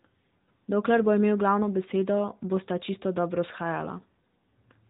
Dokler bo imel glavno besedo, bosta čisto dobro shajala.